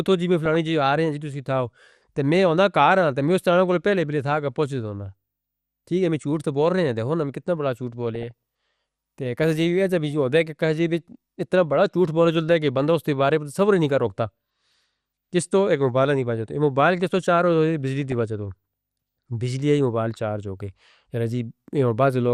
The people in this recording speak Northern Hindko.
کدھو جی میں فلانی جی آرہے ہیں جی تسی تھاو۔ تے میں انہاں کار ہوں۔ تے میں اس طرح کو پہلے بھی تھا کہ پوزیشن ہوں۔ ٹھیک ہے میں جھوٹ تو بوری ہوں۔ دیکھو نا میں کتنا بڑا جھوٹ بولے۔ تے کہتے جی بھی ہے کہ اتنا بڑا جھوٹ بولے جڑتا ہے کہ بندہ اس تے بارے پر صبر ہی نہیں کر روکدا۔ جس تو ایک موبائل نہیں بجھتا۔ موبائل کس تو چارج ہو رہی ہے؟ بجلی دی وجہ سے۔ بجلی ہے ہی موبائل چارج ہوکے۔ راجی بعض لوگ